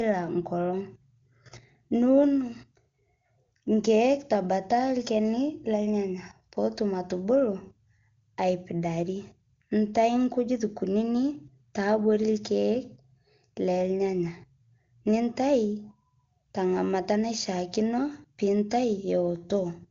kila nkolong nuun nkeek tabata lkeni le nyanyaa pootum atubuluu aipidari ntai kujit kunini taabori lkeek le nyanyaa nintai tangamata naishiakino pintai ewoto